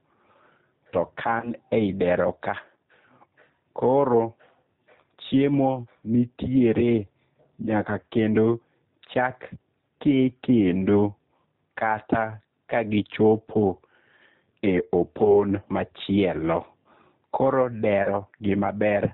to okan e yi dero ka. Koro chiemo nitiere nyaka kendo chak ke kendo kata kagichopo e opon machielo. Koro dero gima ber